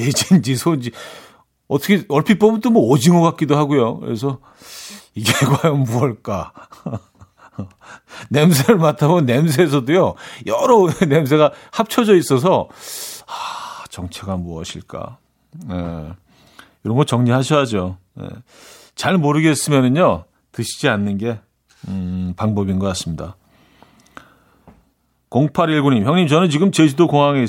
돼지인지 소인지 어떻게 얼핏 보면 또 뭐 오징어 같기도 하고요. 그래서 이게 과연 무엇일까? 냄새를 맡아보면 냄새에서도요 여러 냄새가 합쳐져 있어서 아 정체가 무엇일까 네. 이런 거 정리하셔야죠 네. 잘 모르겠으면은요 드시지 않는 게 음, 방법인 것 같습니다. 0819님, 형님, 저는 지금 제주도 공항에